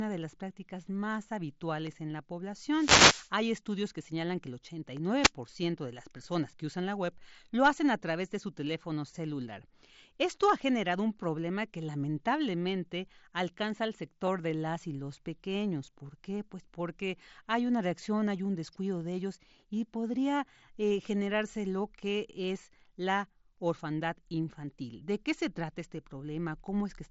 de las prácticas más habituales en la población. Hay estudios que señalan que el 89% de las personas que usan la web lo hacen a través de su teléfono celular. Esto ha generado un problema que lamentablemente alcanza al sector de las y los pequeños. ¿Por qué? Pues porque hay una reacción, hay un descuido de ellos y podría eh, generar lo que es la orfandad infantil. ¿De qué se trata este problema? ¿Cómo es que